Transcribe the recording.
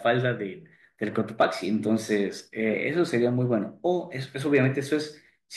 falda de, del Cotopaxi. Entonces, eh, eso sería muy bueno. O, es, es- obviamente, eso es